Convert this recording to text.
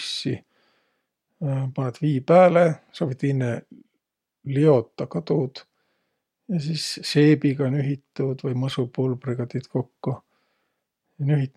panõt vii pääle, sa võit inne liotaq ka tuud, ja sis seebiga nühit tuud vai mõsupulbriga tiit kokko. Nühit,